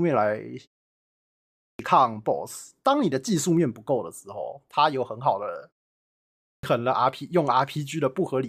面来抗 BOSS。当你的技术面不够的时候，它有很好的衡了 r p 用 RPG 的不合理